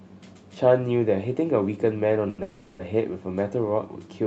Chan knew that hitting a weakened man on the head with a metal rod would kill